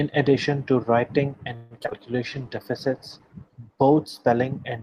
In addition to writing and calculation deficits, both spelling and